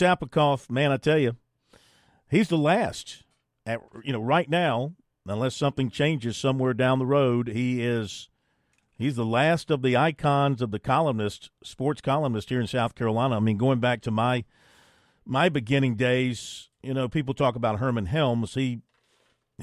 Sapakoff, man, I tell you, he's the last at, you know, right now, unless something changes somewhere down the road, he is he's the last of the icons of the columnist, sports columnist here in South Carolina. I mean, going back to my my beginning days, you know, people talk about Herman Helms. He